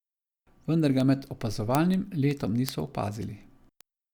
Vendar ga med opazovalnim letom niso opazili.